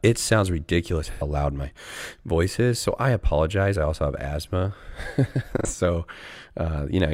it sounds ridiculous how loud my voice is, so I apologize. I also have asthma, so uh, you know